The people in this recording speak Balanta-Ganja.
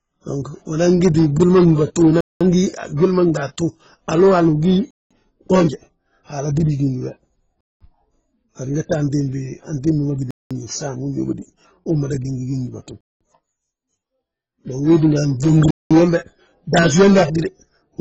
Dong unan giti gwili ma gdúbatu, hú nan gí gwili ma ndaatu, haloo hal ugí gboonje, Haala tídi gi ngi we, bari ngette antimbi hi, antimbi ma gini ngi gsaam, unyóbodi, uu mmada gí ngi gi gdúbatu. Dong wee tínga nŧongir wembe, taasí wembe hatide, wi